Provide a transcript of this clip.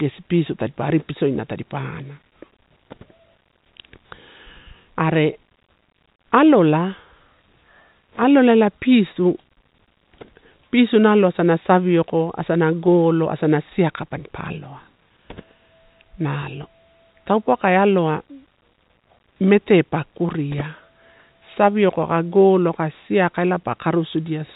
gesi, pisu tadipa ari pisoia tadipa ana. Are alola, alola ela pisu, pisu nalo asana savioko, asana golo, asana siaka pampa aloa, nalo. Taupauwa ka aloa, mete pa kuria, savioko, aka golo, aka siaka ela pa karusiu dia